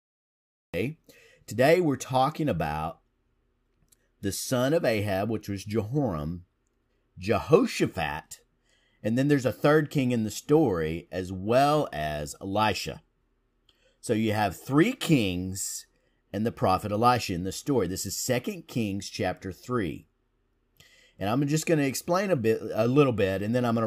today. Today we're talking about the son of Ahab, which was Jehoram, Jehoshaphat, and then there's a third king in the story, as well as Elisha. So you have three kings and the prophet Elisha in the story. This is Second Kings chapter 3. And I'm just going to explain a bit a little bit and then I'm going